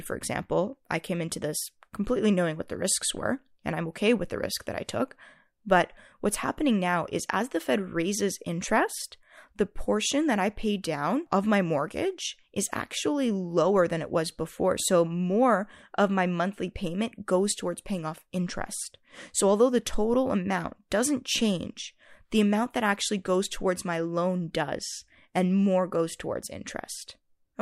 for example, I came into this completely knowing what the risks were, and I'm okay with the risk that I took. But what's happening now is as the Fed raises interest, the portion that I pay down of my mortgage is actually lower than it was before. So, more of my monthly payment goes towards paying off interest. So, although the total amount doesn't change, the amount that actually goes towards my loan does, and more goes towards interest.